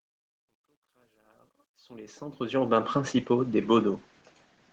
et Kokrajhar sont les centres urbains principaux des Bodo.